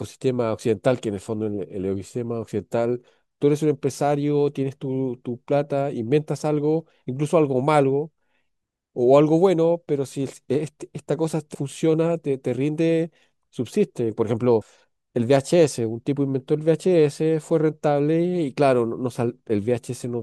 ecosistema occidental, que en el fondo el, el ecosistema occidental, tú eres un empresario, tienes tu, tu plata, inventas algo, incluso algo malo o algo bueno, pero si es- este- esta cosa te funciona, te, te rinde, subsiste. Por ejemplo, el VHS, un tipo inventó el VHS, fue rentable y claro, no, no sal- el VHS no